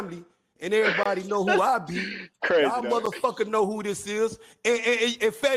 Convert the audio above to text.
and everybody know who I be. Crazy, Y'all motherfucker know who this is. And, and, and, and Fatty